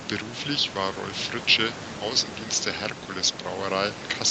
Beruflich war Rolf Fritzsche im Außendienst der Herkules-Brauerei in Kassel